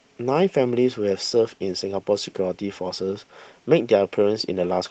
nine families who have served in Singapore's security forces made their appearance in the last